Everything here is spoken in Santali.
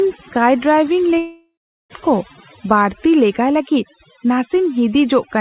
ᱥᱠᱟᱭ ᱰᱟᱭᱵᱷᱤᱝ ᱠᱚ ᱵᱟᱹᱲᱛᱤ ᱞᱮᱜᱟᱭ ᱞᱟᱹᱜᱤᱫ ᱱᱟᱥᱮᱧ ᱦᱤᱫᱤᱡᱚᱜ